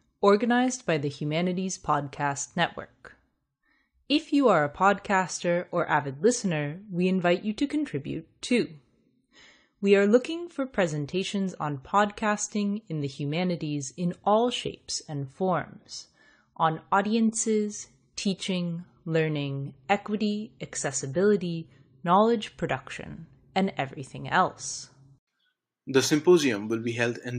organized by the Humanities Podcast Network. If you are a podcaster or avid listener, we invite you to contribute too. We are looking for presentations on podcasting in the humanities in all shapes and forms, on audiences, teaching, learning, equity, accessibility, knowledge production, and everything else. The symposium will be held